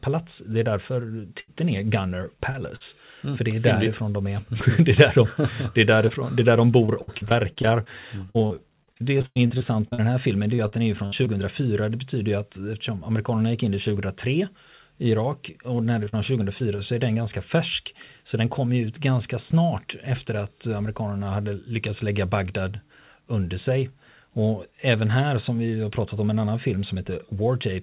palats. Det är därför titeln är Gunner Palace. Mm, för det är fyndigt. därifrån de är. det, är där de, det, är därifrån, det är där de bor och verkar. Mm. Och det som är intressant med den här filmen är att den är från 2004. Det betyder att eftersom amerikanerna gick in i 2003 i Irak och den är från 2004 så är den ganska färsk. Så den kom ut ganska snart efter att amerikanerna hade lyckats lägga Bagdad under sig. Och även här som vi har pratat om en annan film som heter War